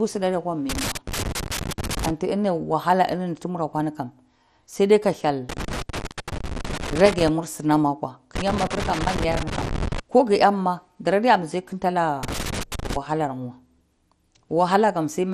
adekak mimawa anti ini wahalani tumurakwa mah saida ka hyel reke sunamtrakwa, mankyanikam komitu akwa wahala, wahala kam saihi